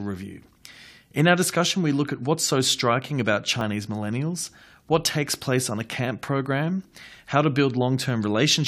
Review. In our discussion, we look at what's so striking about Chinese millennials, what takes place on a camp program, how to build long term relationships